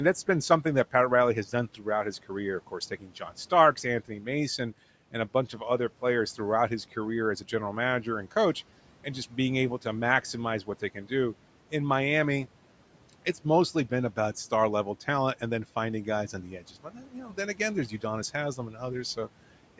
that's been something that Pat Riley has done throughout his career. Of course, taking John Starks, Anthony Mason, and a bunch of other players throughout his career as a general manager and coach, and just being able to maximize what they can do in Miami it's mostly been about star level talent and then finding guys on the edges. But then, you know, then again, there's Udonis Haslam and others. So